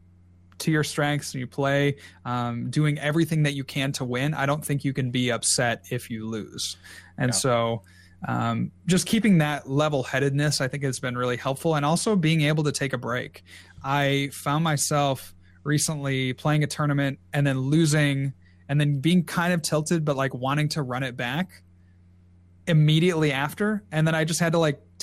to your strengths and you play um, doing everything that you can to win i don't think you can be upset if you lose and yeah. so um, just keeping that level headedness i think has been really helpful and also being able to take a break i found myself recently playing a tournament and then losing and then being kind of tilted but like wanting to run it back immediately after and then i just had to like